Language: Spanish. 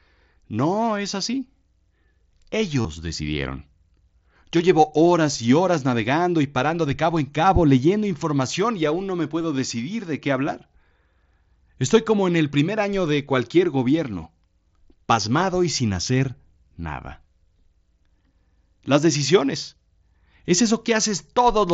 no es así. Ellos decidieron. Yo llevo horas y horas navegando y parando de cabo en cabo, leyendo información y aún no me puedo decidir de qué hablar. Estoy como en el primer año de cualquier gobierno pasmado y sin hacer nada. Las decisiones. Es eso que haces todos